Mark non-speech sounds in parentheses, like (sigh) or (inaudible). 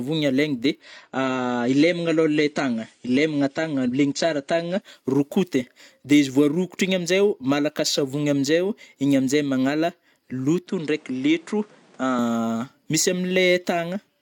savogny alaigny de a (hesitation) ilemgna alô le tagna - ilemagna tagna - legny tsara le tagnana, rokoty ai de izy vô rokotry igny amzaio, malaka savogny amnjaio, igny amnjay magnala loto ndraiky letro a (hesitation) misy amle tagna.